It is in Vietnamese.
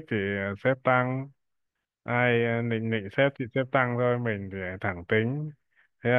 thì sếp tăng, ai à, nịnh nịnh sếp thì sếp tăng thôi, mình thì thẳng tính. Thế là